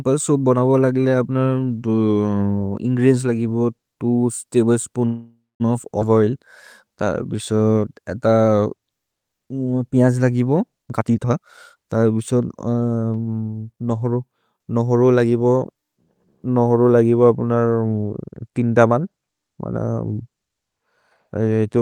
सोउप् बनव लगिले अप्न इन्ग्रेदिएन्त्स् लगिबो दो तब्लेस्पून् ओफ् ओलिवे ओइल्, पिअज् लगिबो गति धह, नहोरो लगिबो अप्नर् तीन् दमन्।